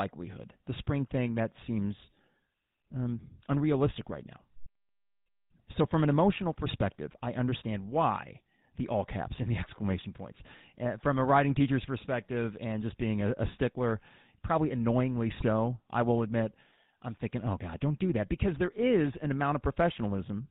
likelihood. The spring thing, that seems um, unrealistic right now. So, from an emotional perspective, I understand why the all caps and the exclamation points. Uh, from a writing teacher's perspective and just being a, a stickler, probably annoyingly so, I will admit, I'm thinking, oh God, don't do that. Because there is an amount of professionalism